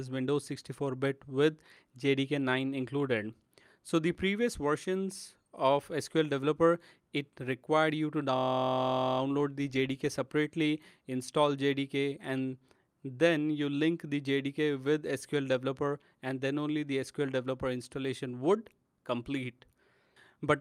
is Windows 64 bit with JDK 9 included. So, the previous versions of SQL Developer it required you to download the JDK separately, install JDK, and then you link the JDK with SQL developer and then only the SQL developer installation would complete. But